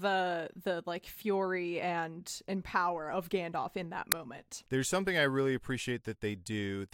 the the like fury and and power of Gandalf in that moment. There's something I really appreciate that they do